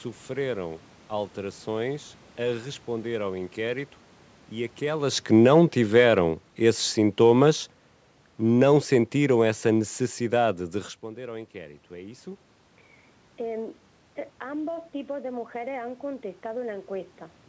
sofreram alterações a responder ao inquérito e aquelas que não tiveram esses sintomas não sentiram essa necessidade de responder ao inquérito, é isso? ambos tipos de mulheres han contestado la encuesta,